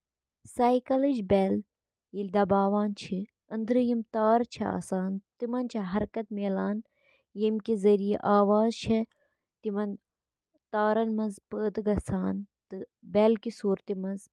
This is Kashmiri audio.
اکھ ویکیوم کلینر، یتھ صرف ویکیوم تہٕ ونان چِھ، چُھ اکھ یُتھ آلہ یُس قالینن تہٕ سخت فرشو پیٹھ گندگی تہٕ باقی ملبہٕ ہٹاونہٕ خاطرٕ سکشن تہٕ اکثر تحریک ہنٛد استعمال چُھ کران۔ ویکیوم کلینر، یِم گَرَن سۭتۍ سۭتۍ تجٲرتی ترتیبن منٛز